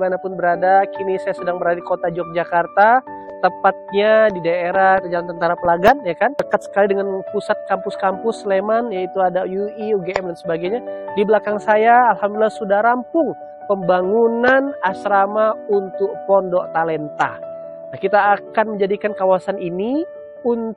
dimanapun berada, kini saya sedang berada di kota Yogyakarta, tepatnya di daerah Jalan Tentara Pelagan, ya kan? Dekat sekali dengan pusat kampus-kampus Sleman, yaitu ada UI, UGM, dan sebagainya. Di belakang saya, Alhamdulillah sudah rampung pembangunan asrama untuk pondok talenta Nah, kita akan menjadikan kawasan ini